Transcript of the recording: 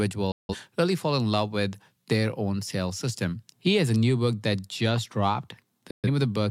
individuals really fall in love with their own sales system. He has a new book that just dropped. The name of the book